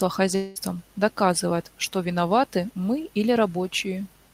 хозяйством доказывает, что виноваты мы или рабочие.